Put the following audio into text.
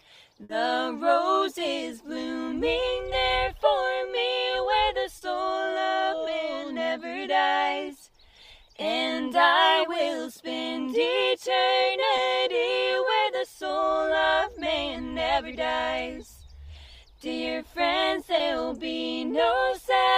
The rose is blooming there for me where the soul of man never dies. And I will spend eternity where the soul of man never dies. Dear friends, there'll be no sad